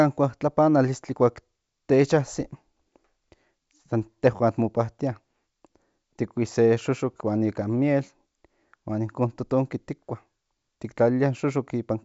kuatlapanalistli kuak tech así san tehuan ti mopatía tikui se xoxok huan ikan in miel huan inkon totonkin tikua tik tlalia in xoxok ipan